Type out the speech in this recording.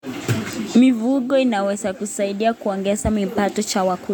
Mifugo inaweza kusaidia kuongeza kipato cha wakulima.